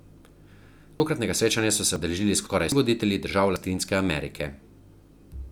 Tokratnega srečanja so se udeležili skoraj voditelji držav Latinske Amerike.